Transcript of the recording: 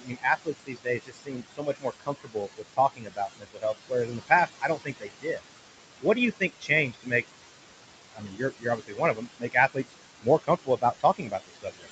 I mean, athletes these days just seem so much more comfortable with talking about mental health, whereas in the past, I don't think they did. What do you think changed to make? I mean, you're you're obviously one of them. Make athletes more comfortable about talking about this subject.